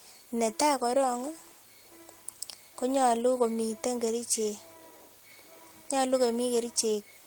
netaa korong ih konyolu komiten kerichek, nyolu komii kerichek